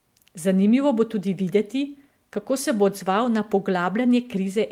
Zanimivo bo tudi videti, kako se bo odzval na poglabljanje krize